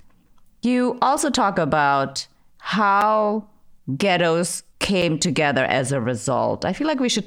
You also talk about how ghettos came together as a result. I feel like we should